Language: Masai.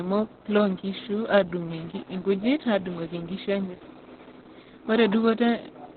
lairemok lonkishu adung'ie nkujit adung'oki nkishu enye. Ore dupoto